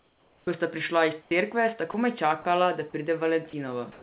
Ko sta prišla iz cerkve, sta komaj čakala, da pride valentinovo.